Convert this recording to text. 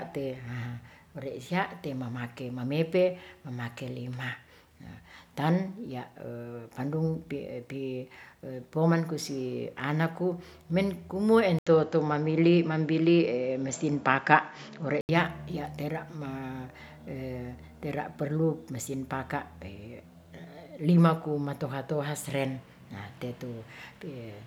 te haa ore' sia te mamake mamepe mamake lima. ton ya' pandung pi pi pomanku si anaku menkumu ento tu mambili mambili mesin paka' ore' ya' tera ma tera perlu mesin paka' limaku matoha toha sren na te tu.